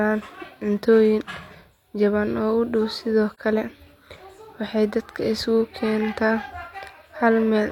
karaan cuntooyin jaban oo u dhow sidoo kale waxay dadka isugu keentaa hal meel